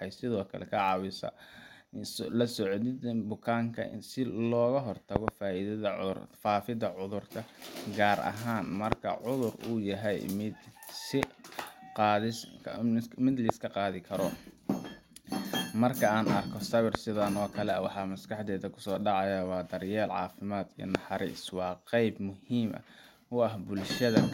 Waxay sidoo kale caawisaa kala soocidda bukaanka si looga hortago faafidda cudurrada, gaar ahaan marka cudur uu yahay mid la is qaadsiin karo. Marka aan arko sawir sidan oo kale ah, waxa maskaxdayda ku soo dhacaya daryeel, caafimaad, iyo naxariis. Waa qeyb muhiim ah oo bulshada